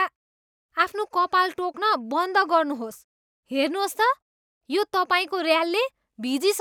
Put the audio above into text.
आफ्नो कपाल टोक्न बन्द गर्नुहोस्। हेर्नुहोस् त, यो तपाईँको ऱ्यालले